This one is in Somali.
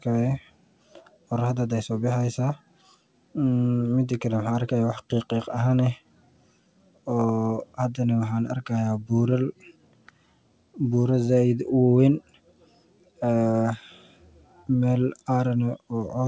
soo bixi haysa waxaan arki haaya wax qiiq ahaane waxaan arki haaya bural waxaan arki haaya meel coos